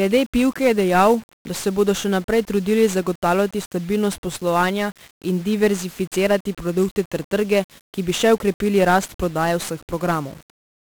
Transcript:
Glede Pivke je dejal, da se bodo še naprej trudili zagotavljati stabilnost poslovanja in diverzificirati produkte ter trge, ki bi še okrepili rast prodaje vseh programov.